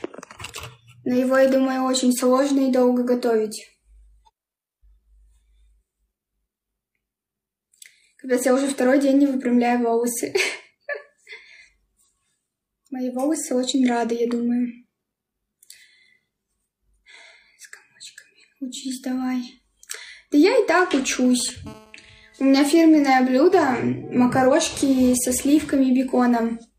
Но его, я думаю, очень сложно и долго готовить. Капец, я уже второй день не выпрямляю волосы. Мои волосы очень рады, я думаю. С комочками. Учись давай. Да я и так учусь. У меня фирменное блюдо макарошки со сливками и беконом.